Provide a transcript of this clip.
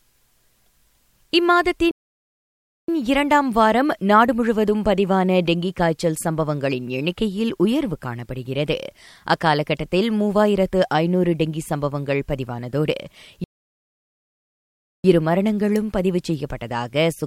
இம்மாதத்தின் இரண்டாம் வாரம் நாடு முழுவதும் பதிவான டெங்கி காய்ச்சல் சம்பவங்களின் எண்ணிக்கையில் உயர்வு காணப்படுகிறது அக்காலகட்டத்தில் மூவாயிரத்து ஐநூறு டெங்கி சம்பவங்கள் பதிவானதோடு இரு மரணங்களும் பதிவு செய்யப்பட்டதாக